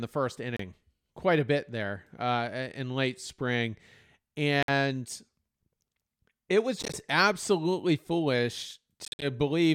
the first inning quite a bit there uh, in late spring. And it was just absolutely foolish to believe